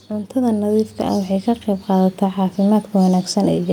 Cunto nadiif ah waxay ka qaybqaadataa caafimaadka wanaagsan ee